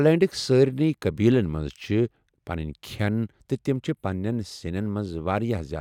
سارنٕے قٕبیلَن منٛز چھِ پنٕنۍ کھِٮ۪ن، تہٕ تِم چھِ پنِنٮ۪ن سِنٮ۪ن منٛز واریٛاہ